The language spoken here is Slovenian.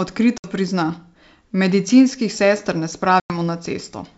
odkrito prizna: "Medicinskih sester ne spravimo na cesto.